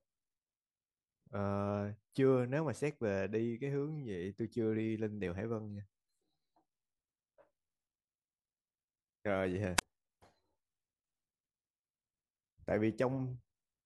ờ, chưa nếu mà xét về đi cái hướng như vậy tôi chưa đi lên đèo Hải Vân nha rồi vậy hả tại vì trong